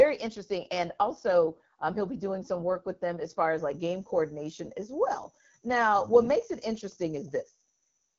very interesting. And also, um, he'll be doing some work with them as far as like game coordination as well. Now, mm-hmm. what makes it interesting is this